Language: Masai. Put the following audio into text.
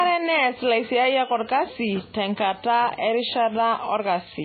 Kenaree neas laisiyiak olkasi tenkata erishata olkasi.